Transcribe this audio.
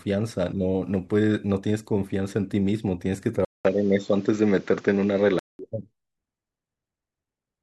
confianza. No, no puedes, no tienes confianza en ti mismo. Tienes que trabajar en eso antes de meterte en una relación.